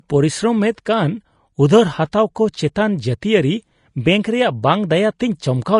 ᱯᱚᱨᱤᱥᱨᱚᱢ ᱮᱫ ᱠᱟᱱ ᱩᱫᱷᱟᱹᱨ ᱦᱟᱛᱟᱣ ᱠᱚ ᱪᱮᱛᱟᱱ ᱡᱟᱹᱛᱤᱭᱟᱹᱨᱤ ᱵᱮᱝᱠ ᱨᱮᱭᱟᱜ ᱵᱟᱝ ᱫᱟᱭᱟ ᱛᱮᱧ ᱪᱚᱢᱠᱟᱣ